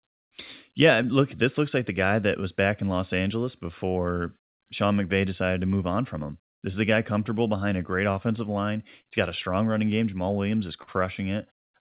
Yeah, look, this looks like the guy that was back in Los Angeles before Sean McVay decided to move on from him. This is a guy comfortable behind a great offensive line. He's got a strong running game. Jamaal Williams is crushing it.